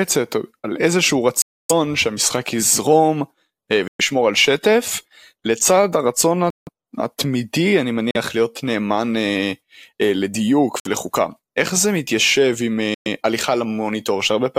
על איזשהו רצון שהמשחק יזרום אה, ולשמור על שטף לצד הרצון התמידי אני מניח להיות נאמן לדיוק ולחוקה. איך זה מתיישב עם הליכה למוניטור שהרבה